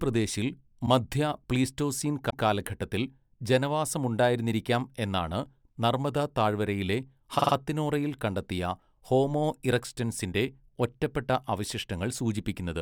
മധ്യപ്രദേശിൽ മധ്യ പ്ലീസ്റ്റോസീൻ കാലഘട്ടത്തിൽ ജനവാസമുണ്ടായിരുന്നിരിക്കാം എന്നാണ് നർമ്മദാ താഴ്വരയിലെ ഹത്‌നോറയിൽ കണ്ടെത്തിയ ഹോമോ ഇറക്റ്റസിൻ്റെ ഒറ്റപ്പെട്ട അവശിഷ്ടങ്ങൾ സൂചിപ്പിക്കുന്നത്.